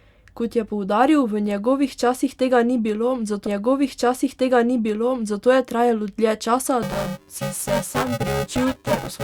Kot je poudaril, v njegovih časih tega ni bilo, zato je trajalo dlje časa, da si se sam priučil ter